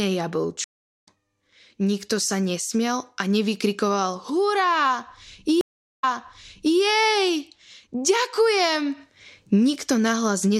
jablčko. Nikto sa nesmial a nevykrikoval Hurá! Jej! Ďakujem! Nikto nahlas